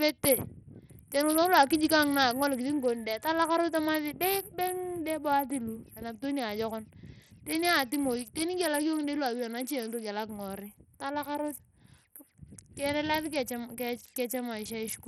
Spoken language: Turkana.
elapete tani ngitunga lu akijij kangina kingolikis ngikon dee talakanos tamasi be ngide bo kaa ti lu enapito niajokon teni atii moi tani kigialak iyo ngide lu awi anache togilak nguorui talakaros kiendeleasi ke ekesh emaisha